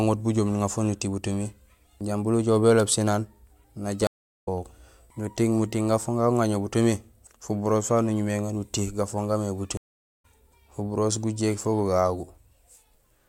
gaŋoot bujoom nuŋa fo nuti butumi jambil ujoow béloob sin aan najam gafooŋ, nuting muting gafooŋ gagu guŋaŋo butumi fuburoos fafu nuñumé éŋa nuti gafooŋ gaamé butumi fuburoos gujéék fo go gagu.